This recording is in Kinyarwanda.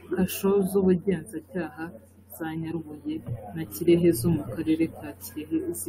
kasho z’ubugenzacyaha za nyarubuye na kirehe zo mu karere ka kirehe